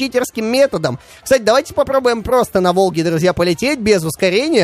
читерским методом? Кстати, давайте попробуем просто на Волге, друзья, полететь без ускорения.